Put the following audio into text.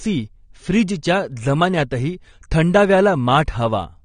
AC, फ्रीजच्या जमान्यातही थंडाव्याला माठ हवा.